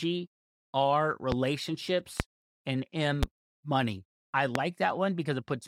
R, relationships, and M, money. I like that one because it puts